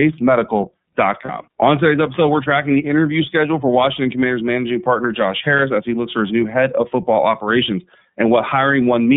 jasemedical.com. On today's episode, we're tracking the interview schedule for Washington Commanders managing partner Josh Harris as he looks for his new head of football operations and what hiring one